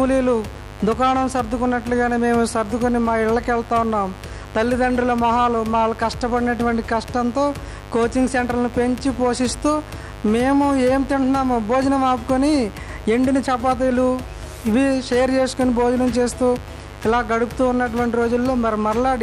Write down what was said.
కూలీలు దుకాణం సర్దుకున్నట్లుగానే మేము సర్దుకొని మా ఇళ్ళకి వెళ్తూ ఉన్నాం తల్లిదండ్రుల మొహాలు వాళ్ళు కష్టపడినటువంటి కష్టంతో కోచింగ్ సెంటర్లను పెంచి పోషిస్తూ మేము ఏం తింటున్నాము భోజనం ఆపుకొని ఎండిన చపాతీలు ఇవి షేర్ చేసుకొని భోజనం చేస్తూ ఇలా గడుపుతూ ఉన్నటువంటి రోజుల్లో మరి మరలా